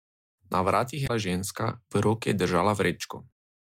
Na vratih ženska, v roki je držala vrečko.